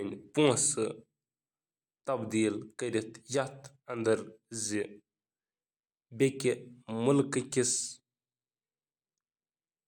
credit یونینَن، online currency exchange bureaus,